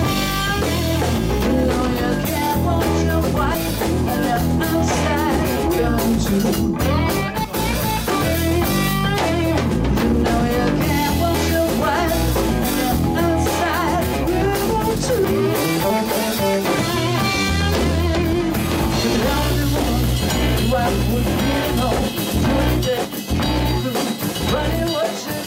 ¡Gracias!